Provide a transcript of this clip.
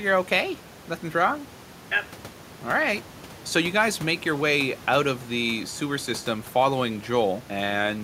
you're okay? Nothing's wrong? Yep. All right. So you guys make your way out of the sewer system following Joel and